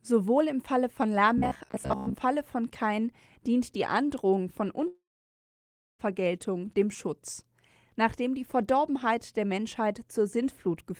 Sowohl im Falle von Lamech als auch im Falle von Kain dient die Androhung von Vergeltung dem Schutz. Nachdem die Verdorbenheit der Menschheit zur Sintflut